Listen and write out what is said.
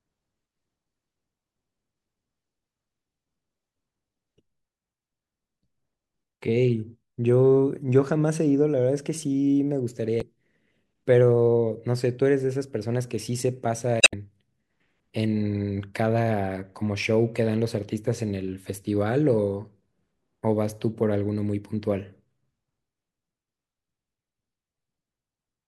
Ok, yo, yo jamás he ido, la verdad es que sí me gustaría ir, pero no sé, tú eres de esas personas que sí se pasa en, en cada como show que dan los artistas en el festival o, o vas tú por alguno muy puntual?